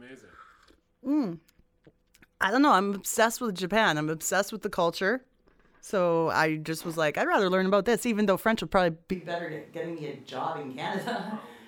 amazing. Mm. I don't know. I'm obsessed with Japan. I'm obsessed with the culture. So I just was like, I'd rather learn about this, even though French would probably be better getting me a job in Canada. Probably